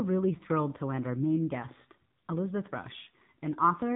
really thrilled to land our main guest, Elizabeth Rush, an author,